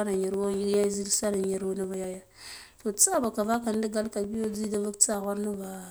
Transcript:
inyaro zhiya zil sir in yarw toh tsabaka vakan digalka biyo jzida vak tsaaghwar na nura